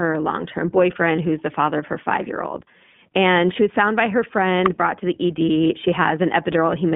her long term boyfriend, who's the father of her five year old. And she was found by her friend, brought to the ED. She has an epidural